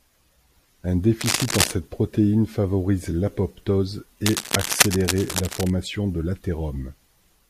Un déficit en cette protéine favorise l'apoptose et accéléré la formation de l'athérome.